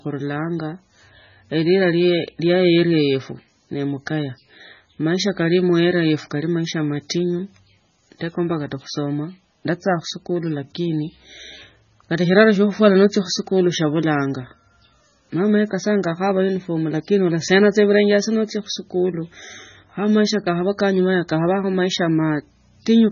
khurulanga lerila lwefu ni makaya maisha kali muarea yetu kaba maisha matinyu ndekombanga kusoma ndachichenga khusikuli lakini kata shiralo shia khuefwala khuchia kuli mbulanga mama achichanga yakhaba uniform lakini ushena sa asi nochia khusikuli kho maisha kakhaba kaa inyuma kakhabako maisha matingu matingu